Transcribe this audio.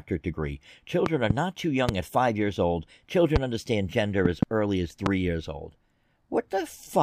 degree. Children are not too young at five years old. Children understand gender as early as three years old." What the fuck?